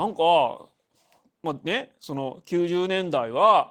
んか、まあね、その90年代は、